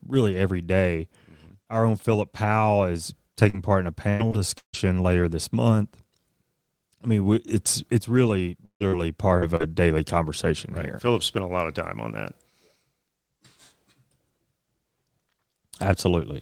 really every day. Mm-hmm. Our own Philip Powell is taking part in a panel discussion later this month. I mean, we, it's it's really literally part of a daily conversation right. here. Philip spent a lot of time on that. Absolutely.